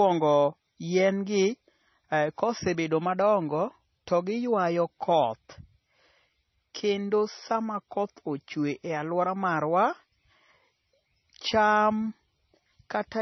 Mokwongo yien gi kosebedo madongo to giywayo koth. Kendo sama koth ochwe e aluora marwa, cham kata